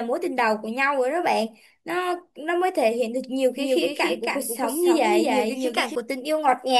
mối tình đầu của nhau rồi đó bạn. Nó nó mới thể hiện được nhiều cái khía cạnh của cuộc sống như vậy, nhiều cái khía cạnh của tình yêu ngọt ngào